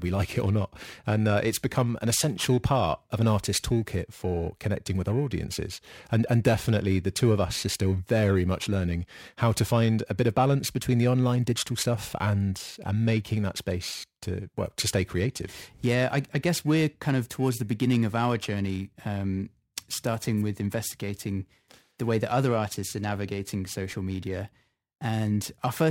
we like it or not, and uh, it's become an essential part of an artist's toolkit for connecting with our audiences. And and definitely, the two of us are still very much learning how to find a bit of balance between the online digital stuff and and making that space to well to stay creative. Yeah, I, I guess we're kind of towards the beginning of our journey, um, starting with investigating the way that other artists are navigating social media and our first